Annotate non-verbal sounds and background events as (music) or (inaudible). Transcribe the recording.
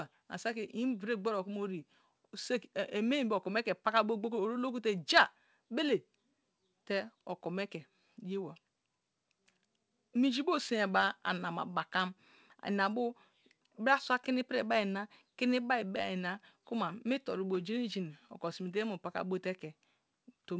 ba ami saki mbre gborio kuma ori (unintelligible) emein be oko me ke pakabo gbinkri oroloku te ja, bélé te oko me ke yewa. Minji bu since be anama bakam mabu brasua keni prie be ayina kini bai be ayina kuma mi toon bu jene jene oko smieye mu paka bo te ke tomi